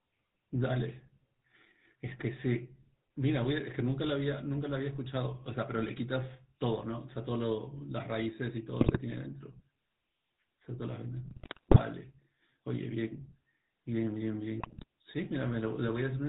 Dale. Es que sí. Mira, voy a- es que nunca la había, nunca la había escuchado. O sea, pero le quitas todo, ¿no? O sea, todo lo- las raíces y todo lo que tiene dentro. O sea, todas las venas. Vale. Oye, bien. Bien, bien, bien. Sí, mira, me lo- le voy a hacer una